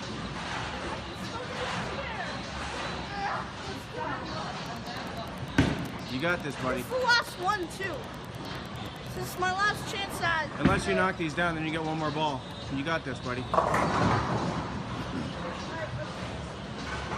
You got this, buddy. It's the last one, too. This is my last chance at... Unless you knock these down, then you get one more ball. You got this, buddy.